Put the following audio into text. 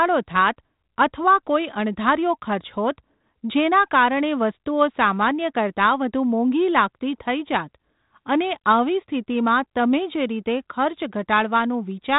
થાત અથવા કોઈ અણધાર્યો ખર્ચ હોત જેના કારણે વસ્તુઓ સામાન્ય કરતાં વધુ મોંઘી લાગતી થઈ જાત અને આવી સ્થિતિમાં તમે જે રીતે ખર્ચ ઘટાડવાનું